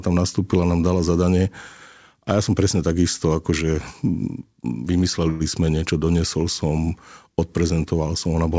tam nastúpila, nám dala zadanie a ja som presne takisto, akože vymysleli sme niečo, donesol som, odprezentoval som, ona bola